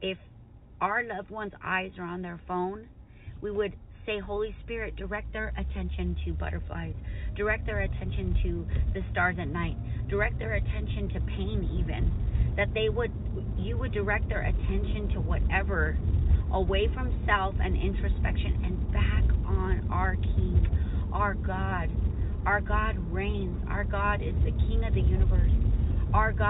if our loved one's eyes are on their phone, we would say, Holy Spirit, direct their attention to butterflies, direct their attention to the stars at night, direct their attention to pain, even. That they would, you would direct their attention to whatever, away from self and introspection and back on our King, our God. Our God reigns. Our God is the King of the universe. Our